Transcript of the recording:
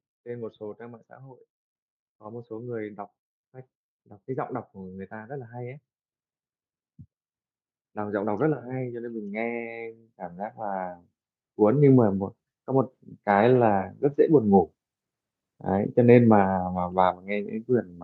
trên một số trang mạng xã hội có một số người đọc sách đọc cái giọng đọc của người ta rất là hay ấy đọc giọng đọc rất là hay cho nên mình nghe cảm giác là cuốn nhưng mà một có một cái là rất dễ buồn ngủ đấy cho nên mà mà vào mà nghe những quyển mà